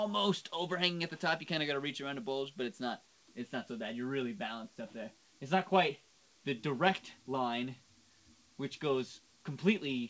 almost overhanging at the top. You kind of got to reach around a bulge, but it's not it's not so bad. You're really balanced up there. It's not quite the direct line, which goes completely